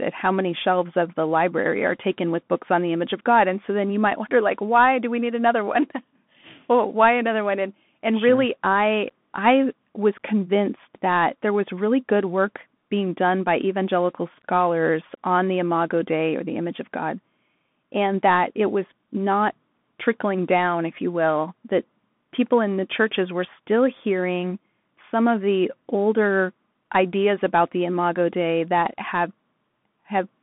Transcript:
at how many shelves of the library are taken with books on the image of God. And so then you might wonder, like, why do we need another one? oh, why another one? And and sure. really, I I was convinced that there was really good work being done by evangelical scholars on the Imago Dei or the image of God, and that it was not trickling down, if you will, that people in the churches were still hearing some of the older ideas about the Imago Dei that have have